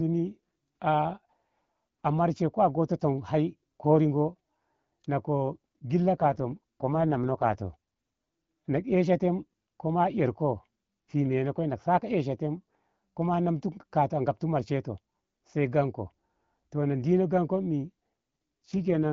zuni a marshe ko a goto ton hai kori ngo na ko gilla kato ko moya namno kato na ko esha te ko moya erko na ko moya fimeno saka esha te ko moya ngabti marshen toh kaba gyemko toh na dino gyemkoi ei shikenan